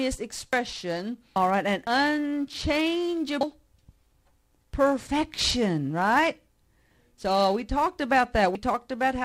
expression, all right, an unchangeable perfection, right? So we talked about that. We talked about